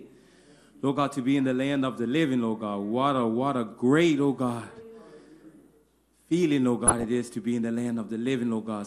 Lord God, to be in the land of the living, Lord God. What a, what a great, oh God, feeling, oh God, it is to be in the land of the living, oh God.